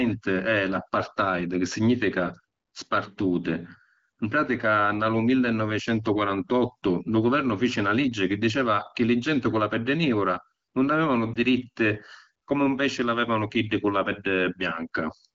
menti e l’apartheid chi significa “spartuti”. ‘N pratica nna lu millinovicentuquarantottu, lu guvernu fici na liggi chi diceva chi li genti cu la peddi niura nun avevanu diritti comu inveci l’avevanu chiddi cu la peddi bianca.